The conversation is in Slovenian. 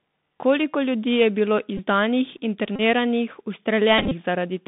Koliko ljudi je bilo izdanih, interniranih, ustreljenih zaradi